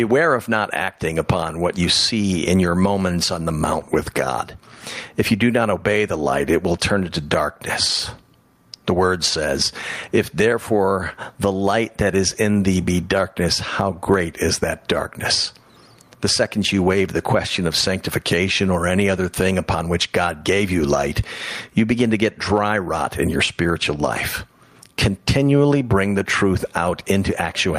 Beware of not acting upon what you see in your moments on the mount with God. If you do not obey the light, it will turn into darkness. The word says, If therefore the light that is in thee be darkness, how great is that darkness? The second you waive the question of sanctification or any other thing upon which God gave you light, you begin to get dry rot in your spiritual life continually bring the truth out into